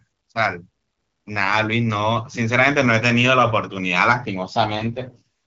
o sea, nada, Luis, no, sinceramente no he tenido la oportunidad, lastimosamente.